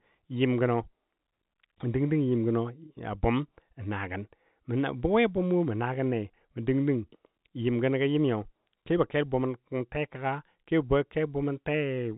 yɨm gənɔ, mə dəng dəng yɨm gənɔ, a bʊm n naa gən mə na we bʊm wo mə naa gənne, mə dəng dəng yɨm gənɔ kebɔ kel bʊman tɛ kəga kebɔ kel bʊmən tɛ